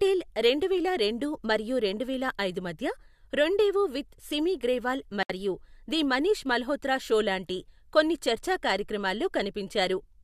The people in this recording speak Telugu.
పటేల్, రెండువేల రెండు మరియు రెండువేల ఐదు మధ్య, రొండేవు విత్ సిమి గ్రేవాల్ మరియు ది మనీష్ మల్హోత్రా షో లాంటి కొన్ని చర్చా కార్యక్రమాల్లో కనిపించారు.